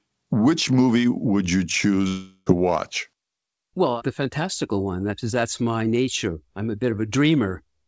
Which movie would you choose to watch? Well, the fantastical one. That is, that's my nature. I'm a bit of a dreamer.